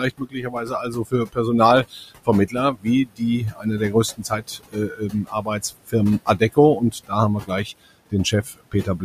vielleicht möglicherweise also für Personalvermittler, wie die einer der größten Zeitarbeitsfirmen äh, ähm, Adeco. Und da haben wir gleich den Chef Peter